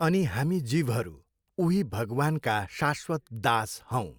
अनि हामी जीवहरू उही भगवान्का शाश्वत दास हौँ।